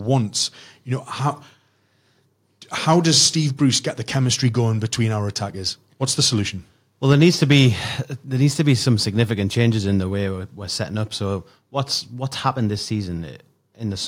once. You know how how does Steve Bruce get the chemistry going between our attackers? What's the solution? Well, there needs to be there needs to be some significant changes in the way we're, we're setting up. So what's what's happened this season in the